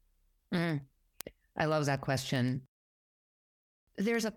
Mm. I love that question. There's a